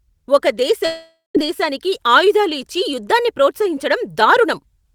ఒక దేశం దేశానికి ఆయుధాలు ఇచ్చి యుద్ధాన్ని ప్రోత్సహించడం దారుణం.